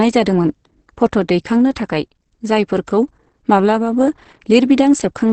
जादोंमोन फट' दैखांनो थाखाय जायफोरखौ माब्लाबाबो लिरबिदां सेबखांनायाव